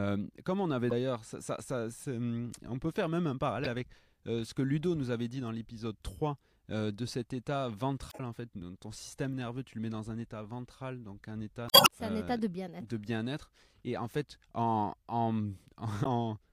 euh, comme on avait d'ailleurs, ça, hum, on peut faire même un parallèle avec euh, ce que Ludo nous avait dit dans l'épisode 3 euh, de cet état ventral, en fait, ton système nerveux, tu le mets dans un état ventral, donc un état... C'est un état de bien-être. De bien-être. Et en fait, en, en,